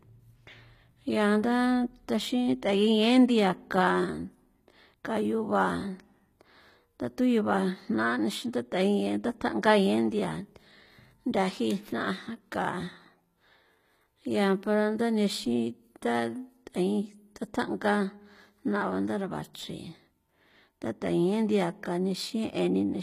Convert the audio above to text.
'ianda thaxin thagi gendia kan kayuba thathu yuba jna nexin than than yen thatanga gendia ndaji jna ka ya pero ndanexin tha th'i thathanga na bandara ba chri thata gendia kanexin eni